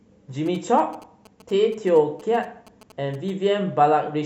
Jimmy Chok Tay Teow Kiat and Vivian